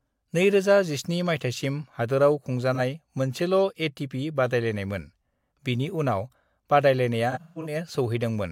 2017 माइथायसिम हादोराव खुंजानाय मोनसेल' एटीपी बादायलायनायमोन, बिनि उनाव बादायलायनाया पुणे सौहैदोंमोन।"